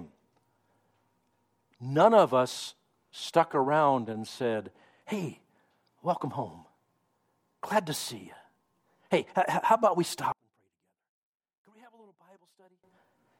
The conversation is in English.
None of us stuck around and said, Hey, welcome home. Glad to see you. Hey, how about we stop and pray together? Can we have a little Bible study?